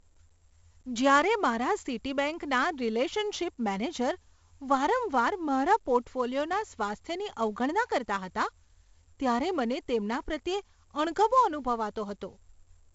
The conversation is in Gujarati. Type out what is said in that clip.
જ્યારે મારા સિટીબેંકના રિલેશનશીપ મેનેજર વારંવાર મારા પોર્ટફોલિયોના સ્વાસ્થ્યની અવગણના કરતા હતા ત્યારે મને તેમના પ્રત્યે અણગમો અનુભવાતો હતો.